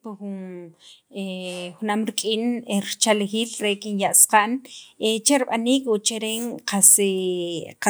pi jun junaam rik'in richaljiil re kinya' saqa'n e cher b'aniik o cheren qas